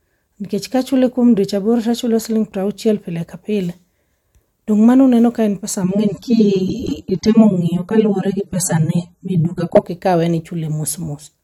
nikech ka wachule kuom dweche aboro to wachulo siling piero auchiel pile ka pile dong' mano uneno ka en pesa mang'eny kitemo ng'iyo kaluwore gi pesa ne meduka kokikawe nichule mosmos.